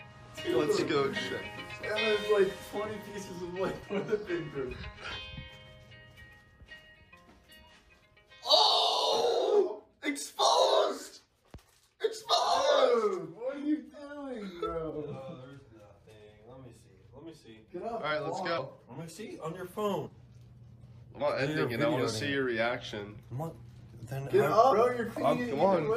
Let's go check. And there's like 20 pieces of like toilet paper. Oh! Exposed! Exposed! What are you doing, bro? No, oh, there's nothing. Let me see. Let me see. Get up. All right, let's go. Let me see on your phone. I'm not ending it. I want to see your reaction. Then Get I, up, bro. You're cleaning come on.